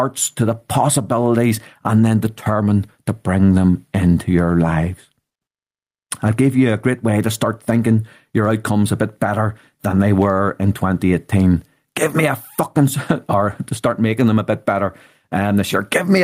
hearts to the possibilities and then determine to bring them into your lives. I'll give you a great way to start thinking your outcomes a bit better than they were in 2018. Give me a fucking, or to start making them a bit better um, this year. Give me